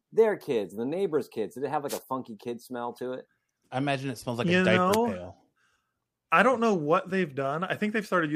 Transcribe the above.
their kids, the neighbors' kids. Did it have like a funky kid smell to it? I imagine it smells like you a diaper know, pail. I don't know what they've done. I think they've started